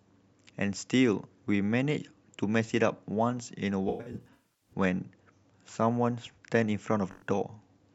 and still we manage to mess it up once in a while when someone stand in front of door